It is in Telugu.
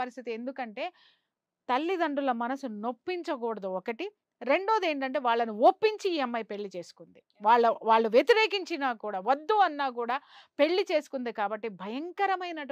పరిస్థితి ఎందుకంటే తల్లిదండ్రుల మనసు నొప్పించకూడదు ఒకటి రెండోది ఏంటంటే వాళ్ళని ఒప్పించి ఈ అమ్మాయి పెళ్లి చేసుకుంది వాళ్ళ వాళ్ళు వ్యతిరేకించినా కూడా వద్దు అన్నా కూడా పెళ్లి చేసుకుంది కాబట్టి భయంకరమైనటువంటి